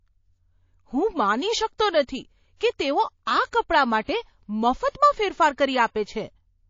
હું માની શકતો નથી કે તેઓ આ કપડાં માટે મફતમાં ફેરફાર કરી આપે છે!